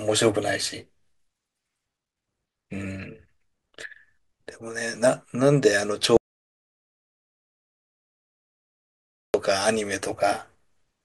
面白くないし、うん。でもね、な、なんであの超とかアニメとか、